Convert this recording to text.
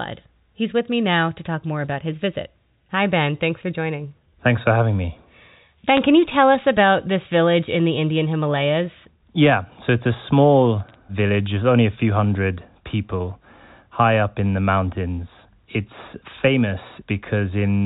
flood. He's with me now to talk more about his visit. Hi, Ben. Thanks for joining. Thanks for having me. Ben, can you tell us about this village in the Indian Himalayas? Yeah, so it's a small village of only a few hundred people high up in the mountains. It's famous because in